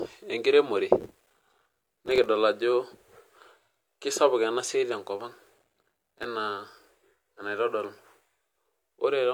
enkiremore nikidol ajo kesapuk enasiai tenkop aanga ana enaitodolu ore